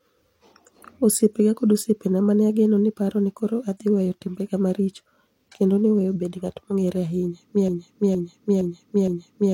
Osiepega koda osiepnia mani e ageno ni e paro nii koro ni e adhi weyo timbenia maricho, kenido weyo bedo nig'at monig'ere ahiniya, mi